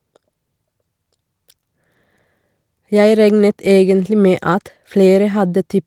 Jeg regnet egentlig med at flere hadde